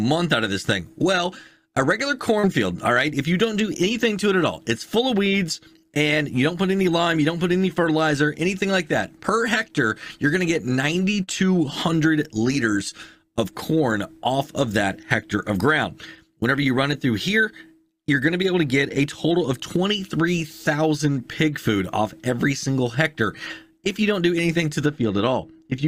month out of this thing? Well, a regular cornfield, all right, if you don't do anything to it at all, it's full of weeds, and you don't put any lime, you don't put any fertilizer, anything like that. Per hectare, you're going to get 9,200 liters of corn off of that hectare of ground. Whenever you run it through here, you're going to be able to get a total of 23,000 pig food off every single hectare if you don't do anything to the field at all. If you got it